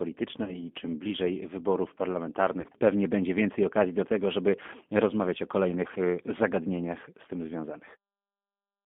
politycznej i czym bliżej wyborów parlamentarnych, pewnie będzie więcej okazji do tego, żeby rozmawiać o kolejnych y, zagadnieniach z tym związanych. Bardzo Ci dziękuję,